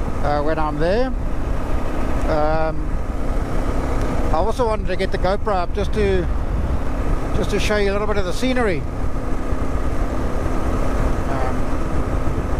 uh, when I'm there. Um, I also wanted to get the GoPro up just to just to show you a little bit of the scenery.